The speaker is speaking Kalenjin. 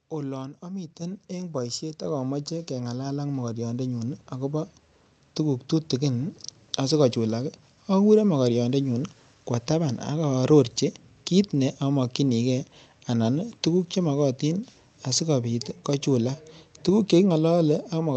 olan amiten eng paisheet akoamechei angalala ak makariiot ko tuguuk chekingalale ak